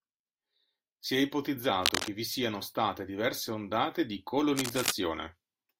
Si è ipotizzato che vi siano state diverse ondate di colonizzazione.